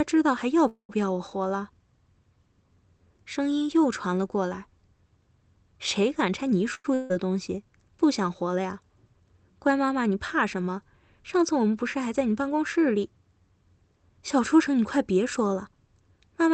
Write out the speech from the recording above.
知道还要不要我活了？声音又传了过来。谁敢拆倪书的东西？不想活了呀？乖妈妈，你怕什么？上次我们不是还在你办公室里？小初晨，你快别说了，妈